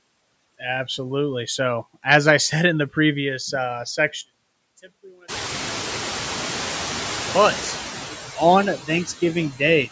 Absolutely. So, as I said in the previous uh, section, you typically want to take the Cowboys against lesser opponents, but on Thanksgiving Day,